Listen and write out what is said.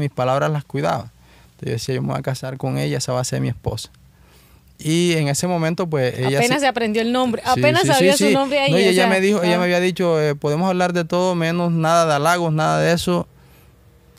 mis palabras las cuidaba. Entonces yo decía, yo me voy a casar con ella, esa va a ser mi esposa. Y en ese momento, pues ella. Apenas se, aprendió el nombre, apenas sabía su nombre ahí. ella, me dijo, ella ah. me había dicho: eh, podemos hablar de todo menos nada de halagos, nada de eso.